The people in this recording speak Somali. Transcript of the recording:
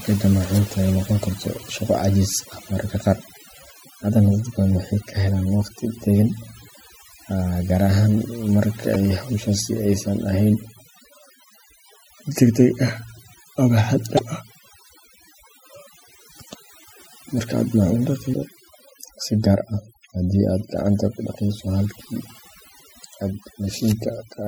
dhaqidda maacuunta ay noqon karto shaqo caajis ah mararka qaar, haddana dad badan waxay ka helaan waqti deggan, gaar ahaan marka hawshaasi aysan ahayn mid degdeg ah ama xad dhaaf ah. Marka aad maacuun dhaqayso, si gaar ah haddii aad gacanta ku dhaqayso halkii aad mashiinka ka